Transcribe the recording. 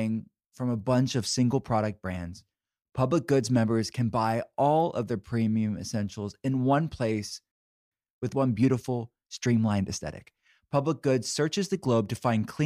buying from a bunch of single product brands, Public Goods members can buy all of their premium essentials in one place with one beautiful, streamlined aesthetic. Public Goods searches the globe to find clean,